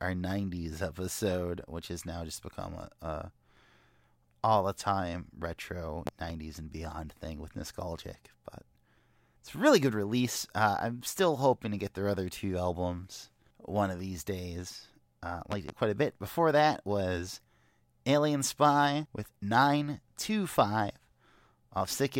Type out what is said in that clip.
our 90s episode, which has now just become a, a all the time retro 90s and beyond thing with Nostalgic. But it's a really good release. Uh, I'm still hoping to get their other two albums one of these days. Uh, liked it quite a bit. Before that was Alien Spy with 925 off Sick